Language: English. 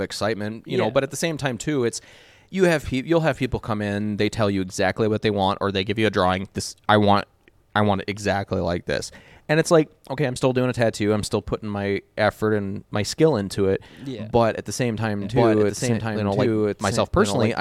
excitement, you yeah. know. But at the same time, too, it's you have pe- you'll have people come in, they tell you exactly what they want, or they give you a drawing. This I want, I want it exactly like this. And it's like, okay, I'm still doing a tattoo. I'm still putting my effort and my skill into it. Yeah. But at the same time, too, at the same, you know, like myself personally, I